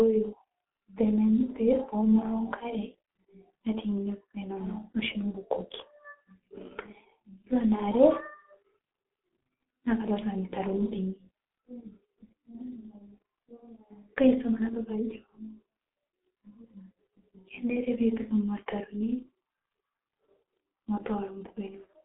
peme pe pemolo nkare natii nyia mbuka inono noshi nibukoki. Yuolo ana are, naa kadolita mtaroni teine. Kaisom ana toki ajo, kenere piipik lmtaroni motooro peneu.